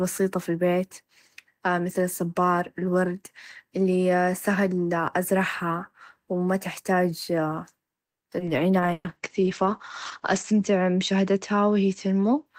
البسيطه في البيت مثل الصبار الورد الي سهل أزرعها و ما تحتاچ العنايه الكثيفه أستمتع بالمشاهدتها و هى تنمو